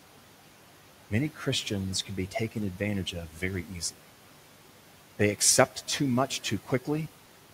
many Christians can be taken advantage of very easily. They accept too much too quickly.